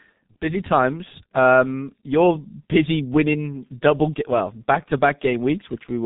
busy times. Um, you're busy winning double, well, back to back game weeks, which we